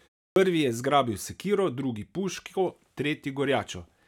Prvi je zgrabil sekiro, drugi puško, tretji gorjačo.